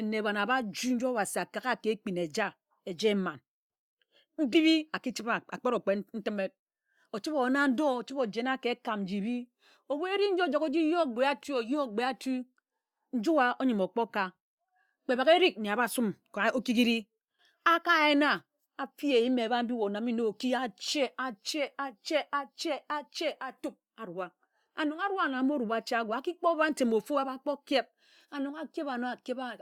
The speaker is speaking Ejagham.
nne ebán ábi ji nju obhasi akagha ka ekpin eja eje emán mbibi aki chibe okpēd okpēd ntime ochibe oyena ndo ochibe ojena ka ekam nji îbi ebu eri nji ojak oji yi ogbe atū oje ogbe atú njū a oyim okpo ga kpe bagha erik nne ába sum ka okighi ri aka yena afi eyim eba mbi ye onāme na oki ashe ashē ashē ashē ashē atup aruā anóng aru ōmo rua achae āgo aki kpo ntem ofu āba kpo keb anóng akeb na akeb a